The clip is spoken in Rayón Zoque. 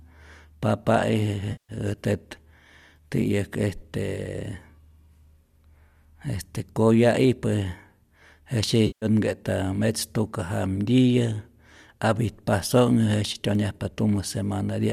papa'i tät ti'yäk este, este koya'i pues jejtzyeti tyonke'ta metz tuka jamtyiyä, apit paso'nhi jejtzye tyonyajpa tumä semanatiyä